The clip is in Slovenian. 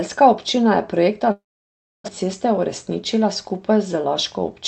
občina je projekt ceste uresničila skupaj z laško